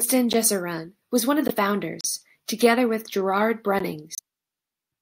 Winston Jessurun was one of founders, together with Gerard Brunings.